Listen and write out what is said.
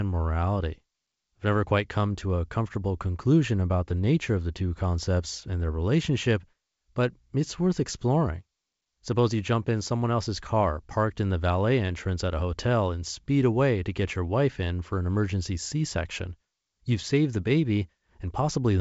morality. I've never quite come to a comfortable conclusion about the nature of the two concepts and their relationship, but it's worth exploring. Suppose you jump in someone else's car parked in the valet entrance at a hotel and speed away to get your wife in for an emergency C section. You've saved the baby and possibly the